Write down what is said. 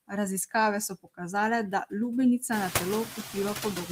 Raziskave so pokazale, da lubenica na telo vpliva podobno